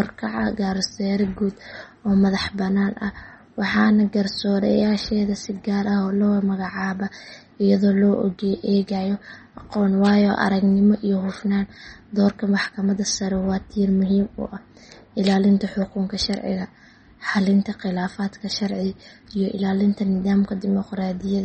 horkaca garsoore guud oo madax bannaan ah waxaana garsoorayaasheeda si gaar ah loo magacaabaa iyadoo loo eegayo aqoon, waayo aragnimo iyo hufnaan. Doorka maxkamadda sare waa tiir muhiim u ah ilaalinta xukunka sharciga, xallinta khilaafaadka sharci iyo ilaalinta nidaamka dimoqraadiyadda